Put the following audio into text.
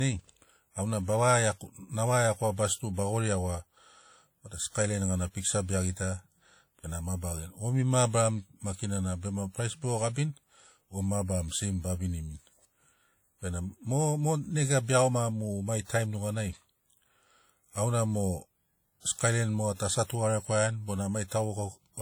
au na baga vaga iaku na vaga iaku basi tub a gori iagoa vada skailain gana piksa be iagita benamo ma baga genogi gomi mabarari makina na bema prize bogo gabini goi mabarami same ba vinimi benamo mo mo nega be iagoma mu mai taim nuganai auna mo skailain moga tu asi a tugalekwaiani bona mai tau gau-